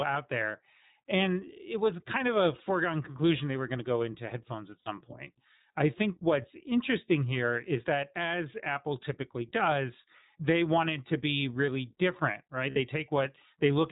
out there. And it was kind of a foregone conclusion they were going to go into headphones at some point. I think what's interesting here is that, as Apple typically does, they wanted to be really different, right? They take what they look